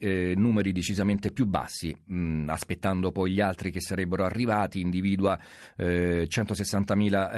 eh, numeri decisamente più bassi, mh, mm, aspettando poi gli altri che sarebbero arrivati, individua eh, 160.000